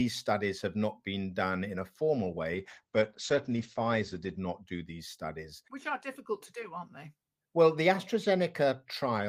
these studies have not been done in a formal way, but certainly Pfizer did not do these studies. Which are difficult to do, aren't they? Well, the AstraZeneca trials